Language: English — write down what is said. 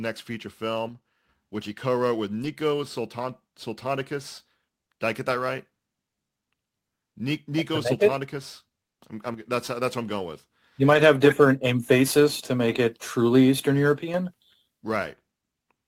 next feature film, which he co-wrote with Nico Sultan- Soultanakis. Did I get that right? Ni- Nico Soultanakis? I'm, I'm, that's, that's what I'm going with. You might have different emphasis to make it truly Eastern European. Right.